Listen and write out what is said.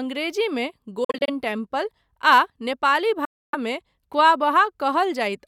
अङ्ग्रेजीमे golden temple आ नेपाली भाषामे क्वाःबहाः कहल जाइत